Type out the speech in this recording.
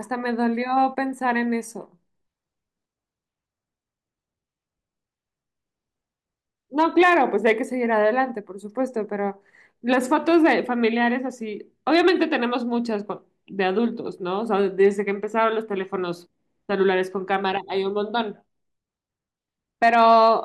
Hasta me dolió pensar en eso. No, claro, pues hay que seguir adelante, por supuesto, pero las fotos de familiares así, obviamente tenemos muchas con- de adultos, ¿no? O sea, desde que empezaron los teléfonos celulares con cámara hay un montón. Pero